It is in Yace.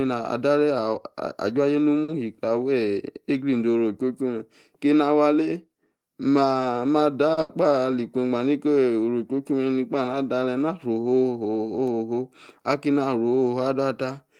ayor ya, ajua-jie nomu, ishi-kreh, awi-nsi oru, odu-chu, mem keni, awa aley maa, dah kpa, ali kwo egba, ni-ke-ora, ochu-chu, eni, kpa, na, darer, na fruu, wo-wo-wo akeni afruu, wo. wo-wo, adua, ta,